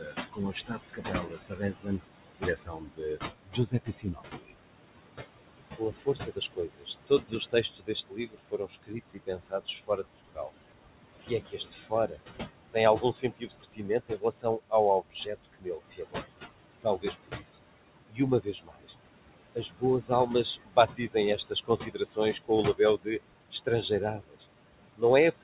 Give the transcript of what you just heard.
com a Staatskapelle Dresden, direção de Giuseppe Sinopoli. Pela força das coisas, todos os textos deste livro foram escritos e pensados fora de Portugal. Se é que este fora tem algum sentido pertinente em relação ao objeto que nele se aborda. Talvez por isso, e uma vez mais, as boas almas batizem estas considerações com o label de estrangeiradas. Não é apodo